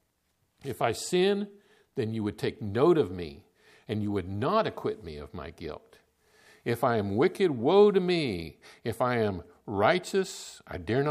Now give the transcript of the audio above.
If I sin, then you would take note of me and you would not acquit me of my guilt. If I am wicked, woe to me. If I am righteous, I dare